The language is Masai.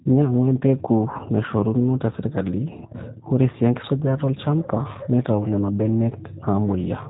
ny'ang'u empegu naishoruno te sirkali, ore sii enkisujata olchamba neitau nena benek naamweyiaa